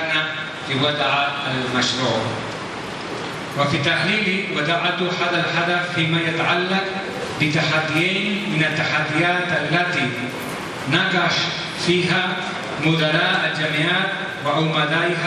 في وضع المشروع. وفي تحليلي وضعت هذا الهدف فيما يتعلق بتحديين من التحديات التي نجح فيها مدراء الجامعات وعمدائها